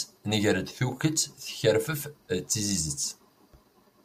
nger-d tukket, tekkerfef d tizizet